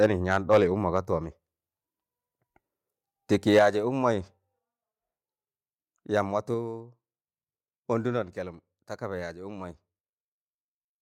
ɗẹnị yaan ɗọlị ụkmọ ga tọọmị ti kị yaajị ụkmọị yamb watụ ondụnọn kẹlụm takaba yaajị ukmọị